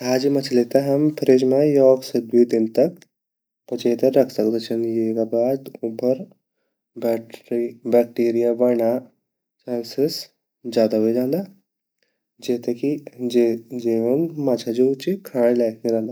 ताज़ी मछली ते हम फ्रिज मा योक से द्वी दिन तक बचे ते रख सकदा छिन वेगा बाद वेमा बैक्टीरिया बढ़ना चान्सेस ज़्यादा वे जांदा जेगा वैन माछा जु ची खांड लायक नी रंदा।